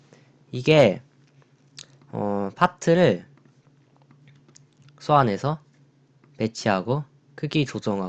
이게 어, 파트를 소환해서 배치하고 크기 조정하고